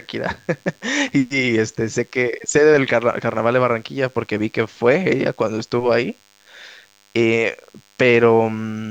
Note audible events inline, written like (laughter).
Shakira. (laughs) Y, y, este, sé que sé del carna- carnaval de Barranquilla porque vi que fue ella cuando estuvo ahí. Eh, pero, mm,